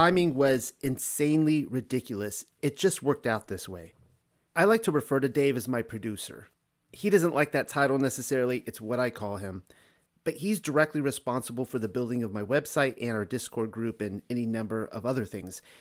timing was insanely ridiculous. It just worked out this way. I like to refer to Dave as my producer. He doesn't like that title necessarily, it's what I call him. But he's directly responsible for the building of my website and our Discord group and any number of other things.